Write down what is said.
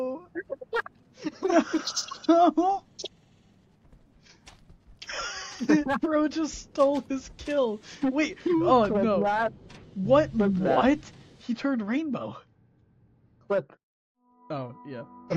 no. Bro just stole his kill. Wait. Oh no. What? What? He turned rainbow. Clip. Oh, yeah.